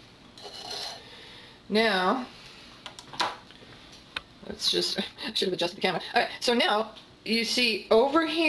now let's just I should have adjusted the camera. Alright, so now you see over